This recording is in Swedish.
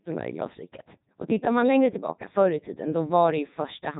hyttorna i glasriket. Och tittar man längre tillbaka, förr i tiden, då var det i första